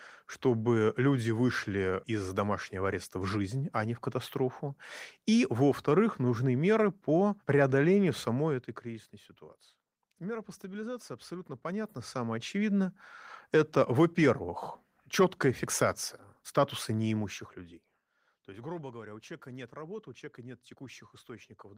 чтобы люди вышли из домашнего ареста в жизнь, а не в катастрофу. И, во-вторых, нужны меры по преодолению самой этой кризисной ситуации. Мера по стабилизации абсолютно понятна, самое очевидное. Это, во-первых, четкая фиксация статуса неимущих людей. То есть, грубо говоря, у человека нет работы, у человека нет текущих источников